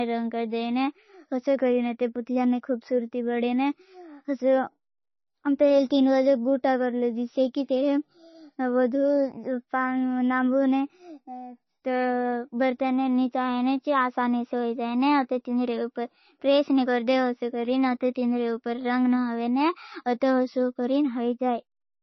अते तिंदरे उपर प्रेस ने गर्दे हसो करें। अते तिंदरे उपर रंग नो हावे ने अते हसो करें होई जाए।